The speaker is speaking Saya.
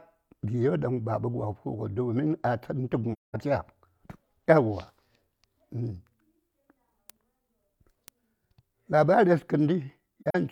vi: yo daŋ baba gwa fu:ŋə domin a tsən tə guŋ lafiya yauwa labares kəndi